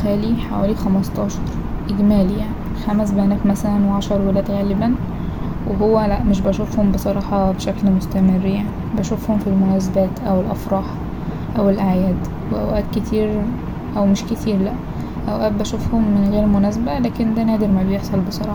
وخالي حوالي خمستاشر اجمالي يعني خمس بنات مثلا وعشر ولاد غالبا وهو لا مش بشوفهم بصراحة بشكل مستمر يعني بشوفهم في المناسبات أوالأفراح أوالأعياد وأوقات كتير أو مش كتير لا أوقات بشوفهم من غير مناسبة لكن ده نادر ما بيحصل بصراحة